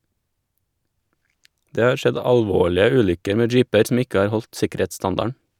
Det har skjedd alvorlige ulykker med jeeper som ikke har holdt sikkerhetsstandarden.